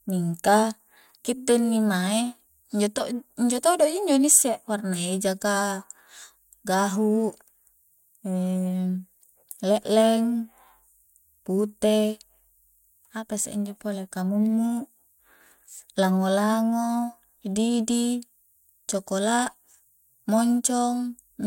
mingka kitte inni mae injo to-injo todo ji injo ni isse warna eja ka, gahu' le'leng, pute, apasse injo pole kamummu, lango-lango, didi, cokola', moncong,